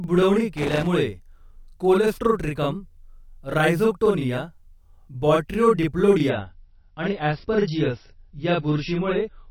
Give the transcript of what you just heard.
बुडवणी केल्यामुळे Colletotrichum, Rhizoctonia, Botryodiplodia आणि Aspergillus या बुरस्कीमुळे